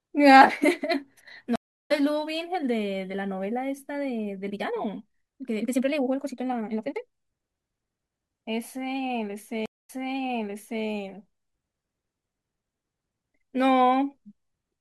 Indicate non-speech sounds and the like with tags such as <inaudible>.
Ah. <laughs> No, el Lubin, el de, de la novela esta de, del villano. El que, el que siempre le dibujó el cosito en la, en la frente. Ese, ese. No,